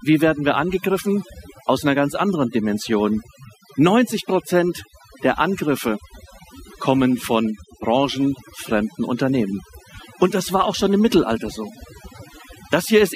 wie werden wir angegriffen? Aus einer ganz anderen Dimension. 90 Prozent der Angriffe kommen von branchenfremden Unternehmen. Und das war auch schon im Mittelalter so. Das hier ist